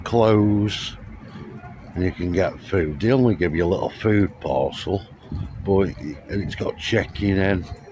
clothes and you can get food. They only give you a little food parcel, but it's got checking in